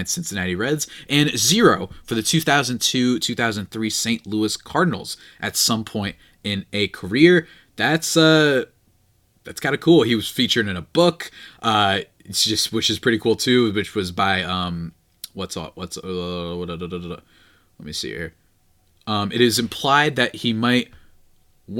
Cincinnati Reds and zero for the 2002 2003 St. Louis Cardinals at some point in a career. That's uh, that's kind of cool. He was featured in a book, uh, it's just which is pretty cool too, which was by um, what's what's uh, uh let me see here. Um, it is implied that he might. What